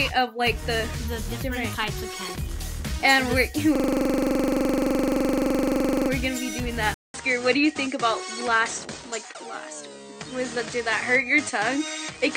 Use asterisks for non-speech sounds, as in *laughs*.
of like the, the different, different types of candy and we're *laughs* we're gonna be doing that. Oscar, what do you think about last? Like last was that? Did that hurt your tongue? It kind of made mine kind of like numb a little bit.